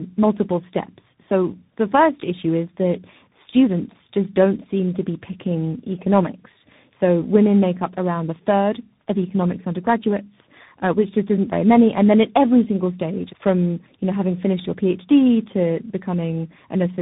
multiple steps. So the first issue is that students just don't seem to be picking economics. So women make up around a third of economics undergraduates, uh, which just isn't very many. And then at every single stage, from you know having finished your PhD to becoming an